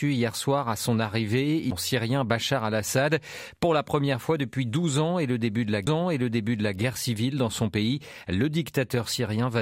hier soir à son arrivée. Il syrien Bachar al-Assad. Pour la première fois depuis 12 ans et le début de la guerre civile dans son pays, le dictateur syrien va